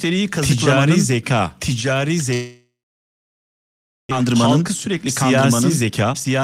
müşteriyi kazıklamanın ticari zeka, kandırmanın siyasi zeka,